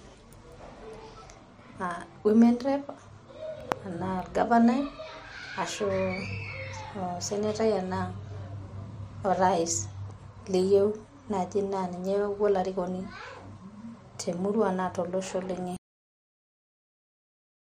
mca enaa olgafanai enaa women rep, enaa osenetai, ashu orais.